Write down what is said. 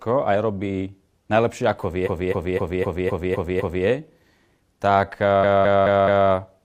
aj robí najlepšie, ako vie, tak e,